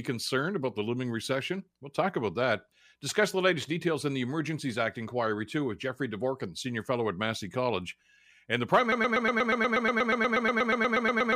concerned about the looming recession? We'll talk about that. Discuss the latest details in the Emergencies Act inquiry, too, with Jeffrey Dvorkin, senior fellow at Massey College. And the Prime notwithstanding